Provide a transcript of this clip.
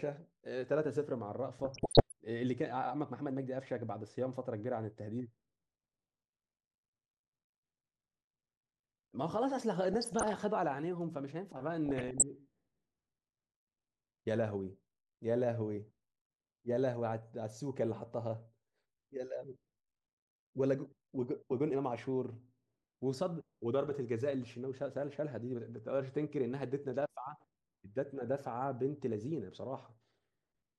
باشا 3-0 مع الرأفة آه، اللي كان عمك محمد مجدي قفشك بعد صيام فتره كبيره عن التهديد ما هو خلاص اصل الناس بقى خدوا على عينيهم فمش هينفع بقى ان يا لهوي يا لهوي يا لهوي على على السوكه اللي حطها يا لهوي ولا جو- وج- وجون امام عاشور وصد وضربه الجزاء اللي الشناوي شال- شال- شالها دي ما تقدرش تنكر انها ادتنا دفعه ادتنا دفعه بنت لذينه بصراحه